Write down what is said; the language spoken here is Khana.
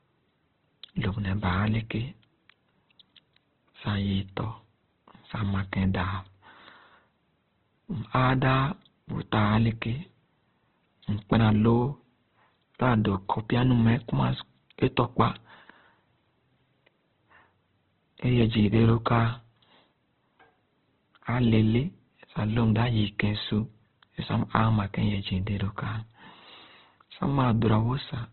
lõp no baa eleke sah yii tɔ sah makén dãã. M-ãã dãã bh taa-eleké, mkpenaloo lõ-a dõõ kɔr pya-nu meh kuma sc, é tɔkpa, é ye zii déé lõõ kaa, alele sag lu loo mdaáp yii kẽn sa é sor m-aa makẽn ye, zii déé loo kaa. Sor maa dora-wo sah,